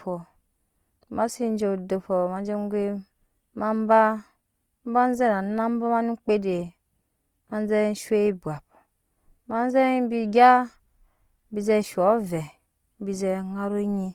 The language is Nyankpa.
masi je odopɔ maje goi maba mabe zɛ shop ebwap mazɛ bi gya bi zɛ shop avɛɛ bi zɛ ŋara oŋui